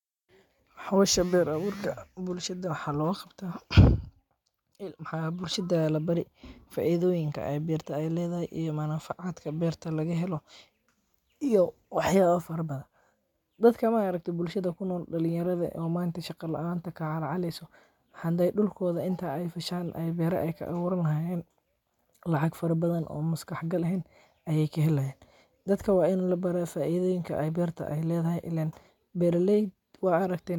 Hawsha beer awurka. Bullshad waxa lagu qabta ilm. Ha buushida la barii, faaiidooyinka ay beerta ay leedahay iyo maanaaf caadka beerta laga helo iyo waxyaba farbada. Dadka maareegta bulshada kuna noqon dhulun yarada oo maanta shaqo la'aanta ka caraceysan ah. Handay dhul kooda inta ay fashaan ay beera ay ka waran haysan lacag farbadan oo maskax gal ahayn ayay kiilahay. Dadka wayn la baraa faa'iideynka ay beerta ay leedahay. Illen beera leeyahay waa raaktin